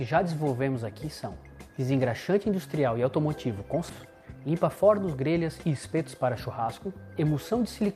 já desenvolvemos aqui são desengraxante industrial e automotivo concentrados, limpa fornos, grelhas e espetos para churrasco, emulsão de